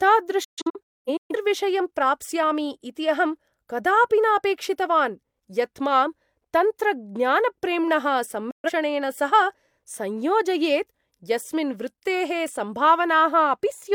एतादृशं मेजर्विषयं प्राप्स्यामि इति अहं कदापि न अपेक्षितवान् यत् मां तन्त्रज्ञानप्रेम्णः संरक्षणेन सह संयोजयेत्, यस्मिन् वृत्तेः सम्भावनाः अपि स्युः।